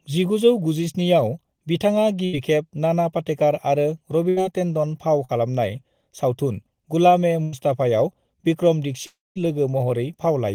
"1997 आव, बिथाङा गिबिखेब नाना पाटेकार आरो रवीना टेन्डन फाव खालामनाय सावथुन गुलाम-ए-मुस्तफाआव विक्रम दीक्षितनि लोगो महरै फाव